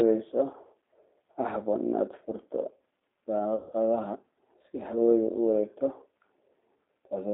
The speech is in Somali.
bilaabayso, waxaa habboon in aad furto daaqadaha si hawadu u wareegto, taasoo